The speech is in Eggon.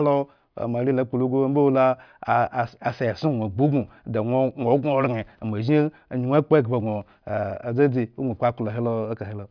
moare lakpo. Lo gu lo amibolo asi eson gbu ubin da nwo nwo gŋo ah alzdzi ogno kpo akp akpla he loek ahelo